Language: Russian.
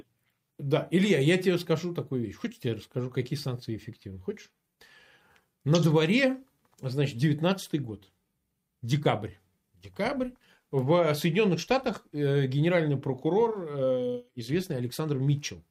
Да, Илья, я тебе скажу такую вещь. Хочешь, я тебе расскажу, какие санкции эффективны? Хочешь? На дворе, значит, 19 год, декабрь. Декабрь. В Соединенных Штатах э, генеральный прокурор, э, известный Александр Митчелл,